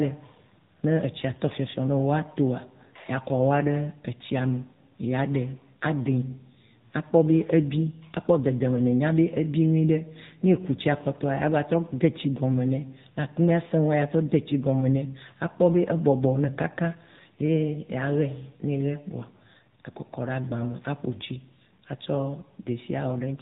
ne etsia tɔ fiɔfiɔ ne ewɔa toa, ya kɔ wɔa ɖe etsia me. Yea ɖea, adeĩ, akpɔ be ebi, akpɔ dede me nɛ nyabe ebi nyuiɖe, ne eku tsia kpɔtɔa, ya gba trɔ de tsi gɔ me nɛ. Ne akumea sẽ ŋua, ya trɔ de tsi gɔme nɛ, akpɔ be ebɔbɔ ne kãkã. Ye ya hɛ, ne ehɛ kpoa, akɔ kɔɖe agbã me aƒotsuia atsɔ desia wɔ ɖe eŋti